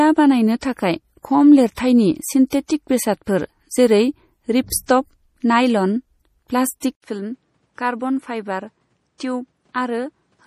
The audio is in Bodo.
बानायनो थाखाय खम लेरथाइनि सिन्थेटिक बेसादफोर, जेरै ripstop nylon, plastic film, carbon fibre tube आरो